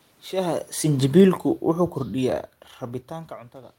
Shaaha sinjibiilku wuxuu kordhiyaa rabitaanka cuntada.